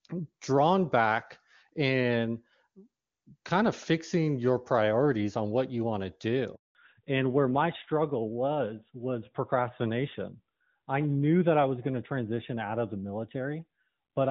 drawn back in kind of fixing your priorities on what you want to do. And where my struggle was, was procrastination. I knew that I was going to transition out of the military, but